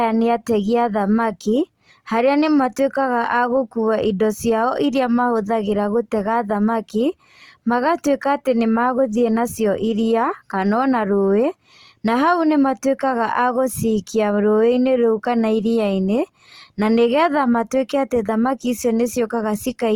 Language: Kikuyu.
nĩ ategi a thamaki harĩa nĩ matuĩkaga agũkuwa indo ciao iria mahũthagĩra gũtega thamaki, magatuĩka atĩ nĩ megũthiĩ nacio iria, kana ona rũĩ, na hau nĩ matuĩkaga agũcikia rũĩ -inĩ rũu kana iria-inĩ, na nĩgetha matuĩke atĩ thamaki icio nĩ ciũkaga cikaingĩra